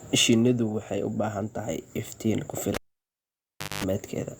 Shinnidu waxay u baahan tahay iftiin ku filan maalmeedkeeda.